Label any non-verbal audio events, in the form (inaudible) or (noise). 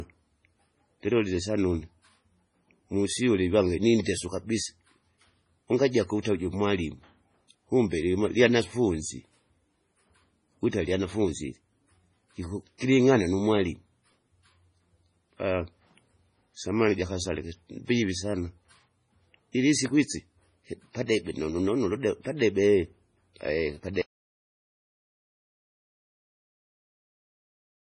lilolie sana une, musyule ivange nindesu kabisa, ungaja kuuta uju mwalimu, kumbe lilimwa lyanafunzi, wita lyanafunzi ili. Kiku kiling'ania numwalimu (noise) (hesitation) samani jakasale kisi mbivi sama, ilisiku isi hi- padebe nonu nonu ulude padebe, ae padebe,